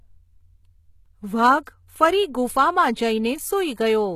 વાઘ ફરી ગુફામાં જઈને સૂઈ ગયો.